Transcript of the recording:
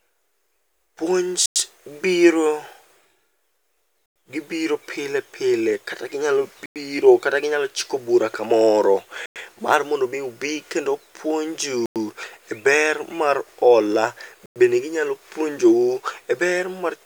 Puonj biro, gibiro pile pile kata ginyalo biro kata ginyalo chiko bura kamoro mar mondo mi ubi kendo puonju e ber mar hola. Bende ginyalo puonjou e ber mar